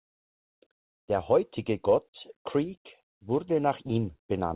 Der heutige Gott Creek wurde nach ihm